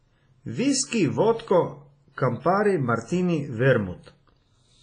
Viski, vodko, kampari, martini, vermut?